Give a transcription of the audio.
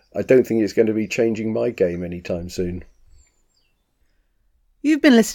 I don't think it's going to be changing my game anytime soon. You've been listening